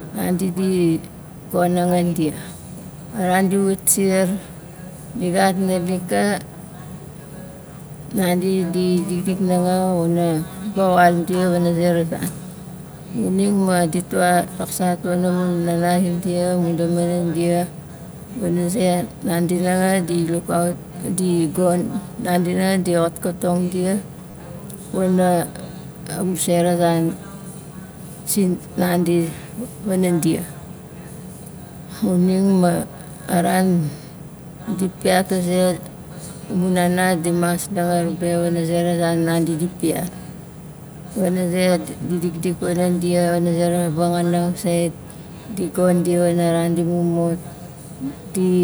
nandi di gon nanga dia a ran di wat siar di gat naalik ka nandi di dikdik nanga wana vawaul dia wana zera zan xuning ma ditwa raksaat pana mun nana zindia mun damana dia wana ze nandi nanga di lukaut di gon nandi nanga di xotxotong dia wana amu se ra zan sinandi wanan dia xuning ma a ran dit piat a ze amun nana di mas langar be wana zera zan nandi dit piat wana ze di dikdik wanan dia wana zera vangaanang sait di gon di wana ran di mumut di